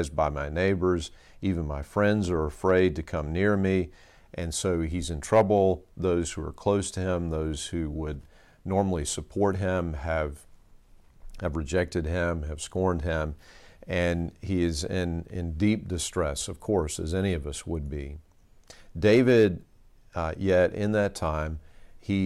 by my neighbors. Even my friends are afraid to come near me. And so he's in trouble. Those who are close to him, those who would normally support him, have, have rejected him, have scorned him and he is in, in deep distress, of course, as any of us would be. David, uh, yet in that time, he